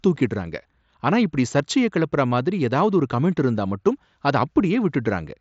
தூக்கிடுறாங்க, ஆனா இப்படி சர்ச்சைய கிளப்புற மாதிரி ஏதாவது கமெண்ட் இருந்தா மட்டும் அத அப்படியே விட்டுடுறாங்க.